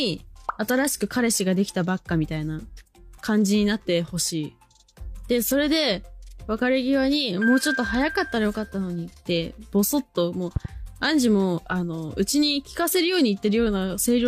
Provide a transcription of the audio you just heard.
に新しく彼氏ができたばっかみたいな感じになってほしい。で、それで、別れ際に、もうちょっと早かったらよかったのにって、ぼそっと、もう、アンジも、あの、うちに聞かせるように言ってるような、声量